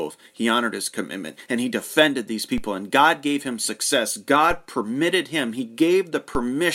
oath. He honored his commitment. And he defended these people. And God gave him success. God permitted him. He gave the permission